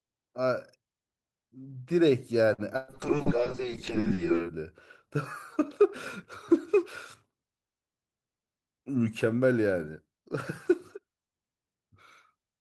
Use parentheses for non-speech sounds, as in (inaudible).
a- direkt yani Ertuğrul Gazi heykeli diye böyle. (laughs) Mükemmel yani.